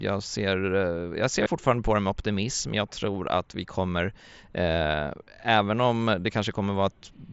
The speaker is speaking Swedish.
jag ser, jag ser fortfarande på det med optimism. Jag tror att vi kommer, även om det kanske kommer vara ett